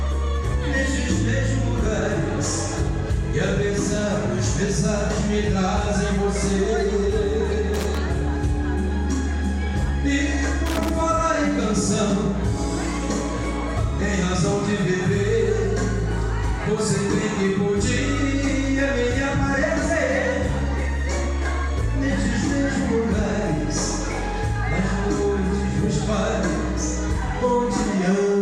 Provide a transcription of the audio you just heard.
Nestes mesmos lugares E apesar dos pesares me trazem você E por falar em canção Em razão de beber Você tem que curtir.